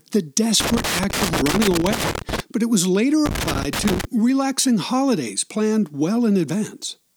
the desperate act of running away, but it was later applied to relaxing holidays planned well in advance.